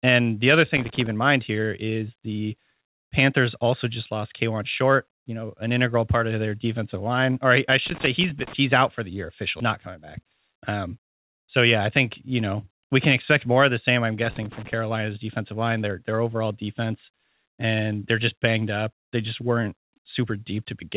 And the other thing to keep in mind here is the Panthers also just lost Kawann Short, you know, an integral part of their defensive line. Or I, I should say he's he's out for the year officially not coming back. Um, so yeah, I think you know we can expect more of the same. I'm guessing from Carolina's defensive line, their their overall defense, and they're just banged up. They just weren't super deep to begin